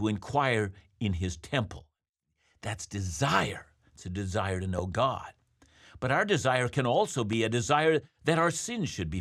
inquire in his temple. That's desire. It's a desire to know God. But our desire can also be a desire that our sins should be